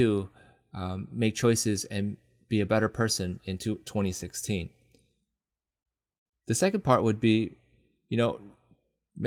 you um, make choices and be a better person in 2016. The second part would be, you know,